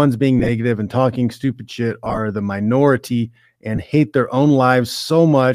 ones being negative and talking stupid shit are the minority and hate their own lives so much